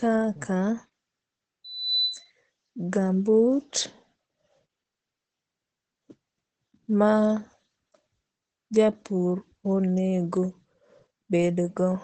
kaka gumboot ma japur onego bed go.